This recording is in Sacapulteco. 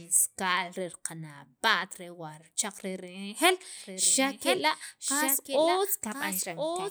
miskal re riqan apa't re riwarchaq re renejeel xa' kela' qas otz kab'an chiran